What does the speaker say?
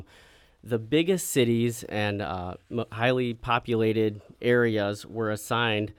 the biggest cities and uh, highly populated areas were assigned